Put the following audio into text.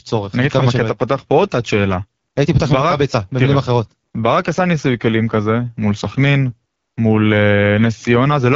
צורך. אני אגיד לך מה, כי אתה פתח פה עוד תת שאלה. הייתי פותח עם אותה ביצה, במילים אחרות. ברק עשה ניסוי כלים כזה, מול סכנין, מול אה, נס ציונה, זה לא